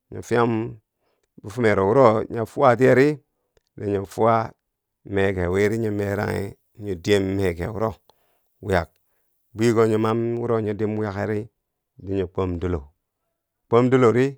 nyo fyam bifumero wuro nya fwa tiyeri, na nyo fwa, meke wiri nyo mekanghi, nyo diyem meke wuro wyak, bwiko nyo mam wuro nyo dim wyakkeri dii nyo kom dilo. nyo kom dilori